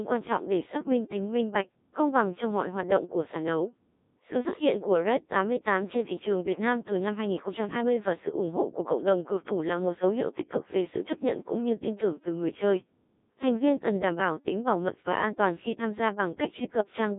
quan trọng để xác minh tính minh bạch, công bằng cho mọi hoạt động của sàn đấu. Sự xuất hiện của Red 88 trên thị trường Việt Nam từ năm 2020 và sự ủng hộ của cộng đồng cược thủ là một dấu hiệu tích cực về sự chấp nhận cũng như tin tưởng từ người chơi thành viên cần đảm bảo tính bảo mật và an toàn khi tham gia bằng cách truy cập trang